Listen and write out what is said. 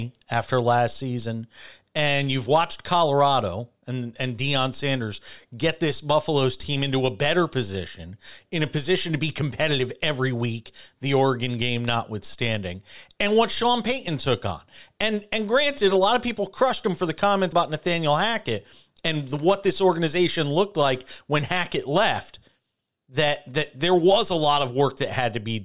after last season. And you've watched Colorado and, and Deion Sanders get this Buffalo's team into a better position, in a position to be competitive every week, the Oregon game notwithstanding. And what Sean Payton took on. And and granted, a lot of people crushed him for the comments about Nathaniel Hackett and the, what this organization looked like when Hackett left that that there was a lot of work that had to be